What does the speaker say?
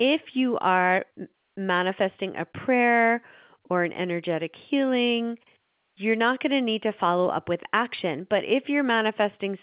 if you are manifesting a prayer or an energetic healing, you're not going to need to follow up with action. But if you're manifesting